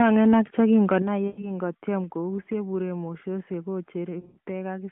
Kikwangen ak chekinai yekinkotyem kouuus yeburen mososheek kocheer imitek ak